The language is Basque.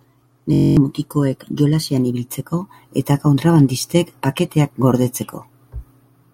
Neska-mutikoek jolasean ibiltzeko eta kontrabandistek paketeak gordetzeko.